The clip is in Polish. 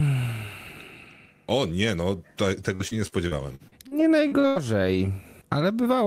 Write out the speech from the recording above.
O nie, no to, tego się nie spodziewałem. Nie najgorzej, ale bywało